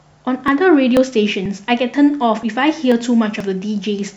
on other radio stations I get turned off if I hear too much of the deejays